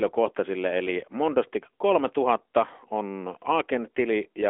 henkilökohtaisille. Eli Mondostik 3000 on Aaken tili ja